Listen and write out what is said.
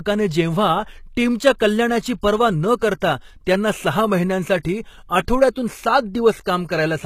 ग्राहकाने जेव्हा टीमच्या कल्याणाची पर्वा न करता त्यांना सहा महिन्यांसाठी आठवड्यातून सात दिवस काम करायला